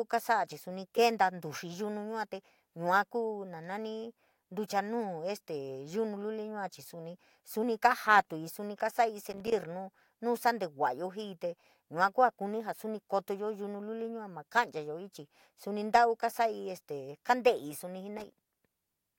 kasa’a, chii kento nduxii yunu yuate yua kuu na nani ntucha nuu este yunu luli yua chii, suni, sunu kaajatuii suni kasaii sentir nuu satíva’ayo, jiii te yua kua kuni jaa suni kotoyo yunu luli, ma ka’an chayoii chii suni ntau kasaii kaa nteii suni jenaii.